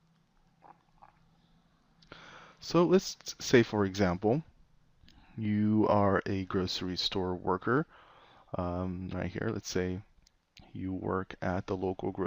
So let's say, for example, you are a grocery store worker. Um, right here, let's say you work at the local